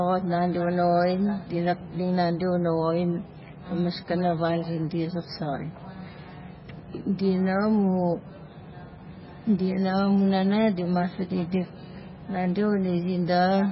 soxot nandi wana woxin dina kling nandi wana woxin la maskana val zindi zaksaxai dia nanga mu- dia nanga mu nana dimas vadikdik nandi xunai sindaxa,